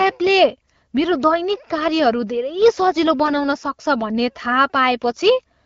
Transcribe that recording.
एपले मेरो दैनिक कार्यहरू धेरै सजिलो बनाउन सक्छ भन्ने थाह पाएपछि